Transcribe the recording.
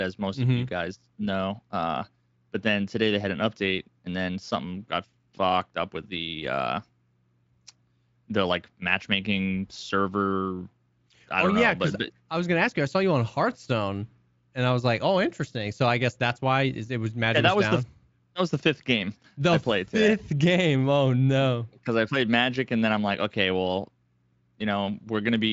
as most mm-hmm. of you mm-hmm. guys know. Uh, but then today they had an update, and then something got fucked up with the uh, the like matchmaking server. I oh, yeah, know, but, but I was gonna ask you. I saw you on Hearthstone and I was like, "Oh, interesting." So I guess that's why it was magic. Yeah, that was, down. the that was the fifth game the I played. Today. Fifth game. Oh no. Because I played Magic, and then I'm like, okay, well, you know, we're gonna